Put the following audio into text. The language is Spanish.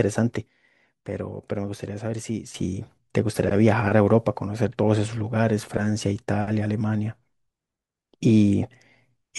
interesante, pero, pero me gustaría saber si, si te gustaría viajar a Europa, conocer todos esos lugares, Francia, Italia, Alemania, y, y